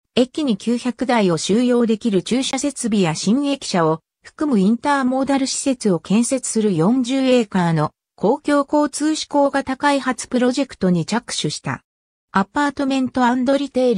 駅に900台を収容できる駐車設備や新駅舎を含むインターモーダル施設を建設する40エーカーの公共交通志向型開発プロジェクトに着手した。アパートメントリテー